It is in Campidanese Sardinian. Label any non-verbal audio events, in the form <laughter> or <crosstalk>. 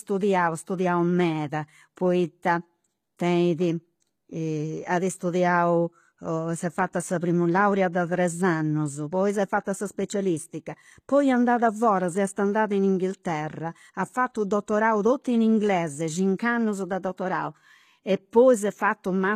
studiau, studiau meda, poita tenit <hesitation> at studiau, s'est fata sa primu laurea de tres annus poi s'est fata sa specialistica, poi est andat foras, est andada in Inghilterra, a fatu dottorato totu in inglese, cincu annus de dottorau, e poi s'est fata u'